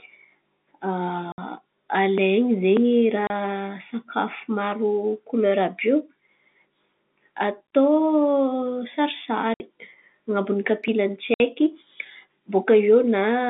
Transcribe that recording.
alain̈y zen̈y raha sakafo maro kolera àby io. Atao sarisary an̈abon'n̈y kapilan'n̈y tsaiky bôkà eo na